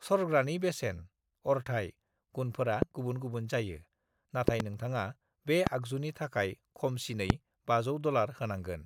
"सरग्रानि बेसेन, अरथाइ, गुनफोरा गुबुन गुबुन जायो, नाथाइ नोंथाङा बे आगजुनि थाखाय खमसिनै 500 डलार होनांगोन।"